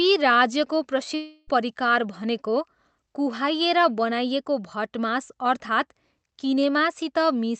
राज्यको प्रसिद्ध परिकार भनेको कुहाइएर बनाइएको भटमास अर्थात् किनेमासित